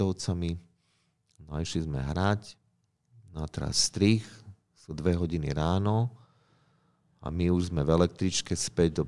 kopitovcami. No a išli sme hrať na no teraz strich, sú dve hodiny ráno a my už sme v električke späť do